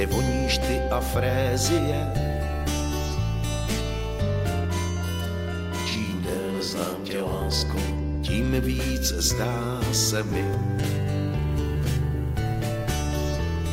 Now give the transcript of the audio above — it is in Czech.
voníš ty a frézie, čím déle znám tě lásko, tím víc zdá se mi,